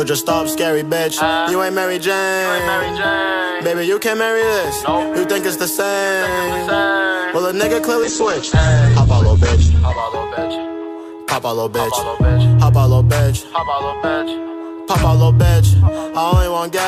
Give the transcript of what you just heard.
So just stop, scary bitch. Uh, you ain't Mary Jane. You ain't Mary Jane. Baby, you can't marry this. Nope. You think it's the same. It's the same. Well, a nigga clearly switched. Hey. Hop out, little bitch. Hop out, little bitch. Hop out, little bitch. Hop out, little bitch. Hop out, little bitch. Pop out, little bitch. I only want